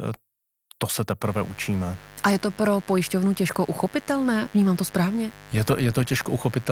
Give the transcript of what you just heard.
to se teprve učíme. A je to pro pojišťovnu těžko uchopitelné? Vnímám to správně? Je to, je to těžko uchopitelné,